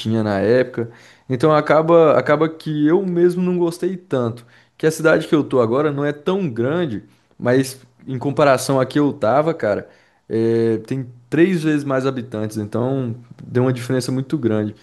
tinha na época. Então acaba, acaba que eu mesmo não gostei tanto. Que a cidade que eu tô agora não é tão grande, mas em comparação a que eu tava, cara, é, tem três vezes mais habitantes, então deu uma diferença muito grande.